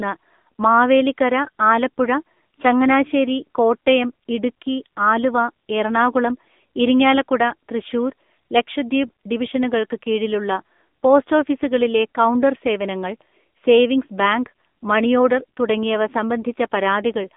മാവേലിക്കര, ആലപ്പുഴ, ചങ്ങനാശ്ശേരി, കോട്ടയം, ഇടുക്കി, ആലുവ, എറണാകുളം, ഇരിങ്ങാലക്കുട, തൃശൂര്, ലക്ഷദ്വീപ് ഡിവിഷനുകള്ക്ക് കീഴിലുള്ള പോസ്റ്റ് ഓഫീസുകളിലെ കൗണ്ടര് സേവനങ്ങള്‍, സേവിങ്സ് ബാങ്ക്, മണിയോഡര്‍ തുടങ്ങിയവ സംബന്ധിച്ച പരാതികള്‍